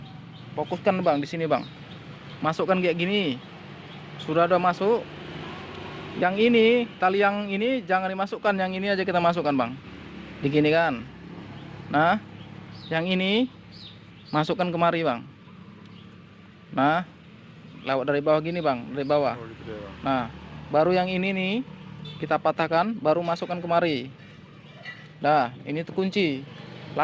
fokuskan bang di sini bang masukkan kayak gini sudah ada masuk yang ini tali yang ini jangan dimasukkan yang ini aja kita masukkan bang Di gini kan nah yang ini masukkan kemari bang nah lewat dari bawah gini bang dari bawah oh, nah baru yang ini nih kita patahkan baru masukkan kemari nah ini terkunci